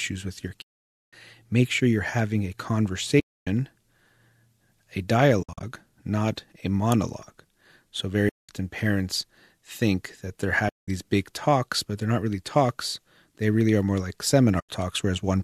issues with your make sure you're having a conversation, a dialogue, not a monologue. So, very often parents think that they're these big talks, but they're not really talks. They really are more like seminar talks, whereas one